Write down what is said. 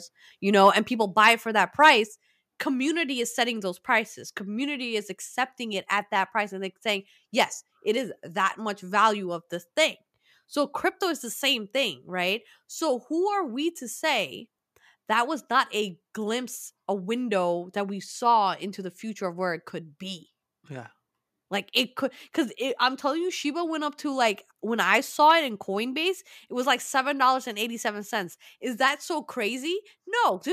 you know and people buy it for that price community is setting those prices community is accepting it at that price and they're saying yes it is that much value of this thing so crypto is the same thing, right? So who are we to say that was not a glimpse, a window that we saw into the future of where it could be? Yeah. Like it could, because I'm telling you, Shiba went up to like when I saw it in Coinbase, it was like seven dollars and eighty seven cents. Is that so crazy? No, this